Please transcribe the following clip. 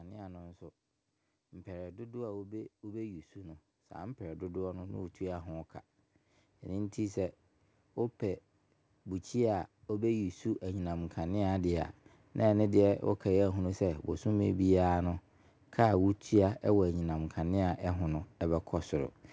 no nso, wobɛ use no, saa mprɛ dodoɔ no a ne wotua ho ka. Nti sɛ wo pɛ bukyiaa a wobɛ use ayinamkanea deɛ a, na ɛno deɛ wo akae ahunu sɛ bosome biara no ka a wotua ɛwɔ ayinamkanea ho no bɛkɔ soro.